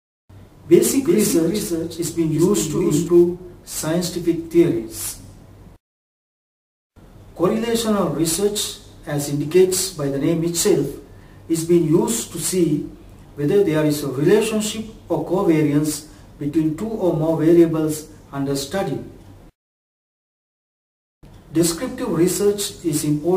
Basic research is being used to improve scientific theories. Correlational research, as indicates by the name itself, is being used to see whether there is a relationship or covariance between two or more variables under study. Descriptive research is important